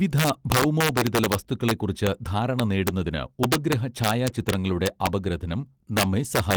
വിവിധ ഭൗമോപരിതല വസ്തുക്കളെക്കുറിച്ച് ധാരണ നേടുന്നതിന് ഉപഗ്രഹ ഛായാചിത്രങ്ങളുടെ അപഗ്രഥനം നമ്മെ